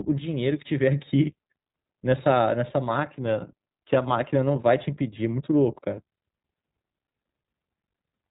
o dinheiro que tiver aqui nessa, nessa máquina que a máquina não vai te impedir. É Muito louco, cara.